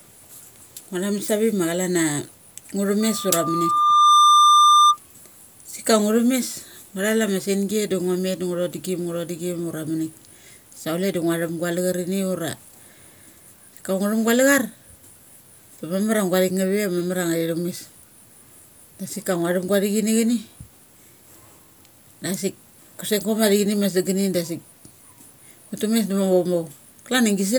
ngua tha mun sa ve ma chalan a ngu thames, ura munaik. Asik a ngu thum mes ngu thal ama sengi da ngua met ok ngua thodogim, ngu thodigim ura man aik sa chule da ngua thum gua lacharini ura. Si a ngu thup gua la char, sa mamana guathik nga ve ma mamar a nga thi thum mes. Dasik a ngua thup gua thi kini chani, chani dasik kusekguma thik inp ma sag gani dasik ngu tames da mavo, mavo. Klan a gi